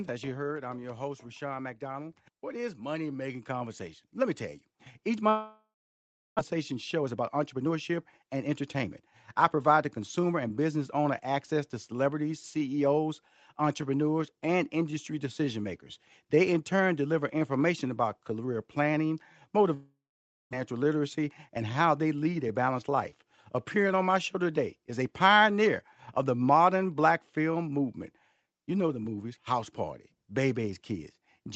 As you heard, I'm your host, Rushion McDonald. What is Money Making Conversation? Let me tell you. Each Money Conversation show is about entrepreneurship and entertainment. I provide the consumer and business owner access to celebrities, CEOs, entrepreneurs, and industry decision makers. They in turn deliver information about career planning, motivation, financial literacy, and how they lead a balanced life. Appearing on my show today is a pioneer of the modern black film movement, you know the movies House Party, Bebe's Kids,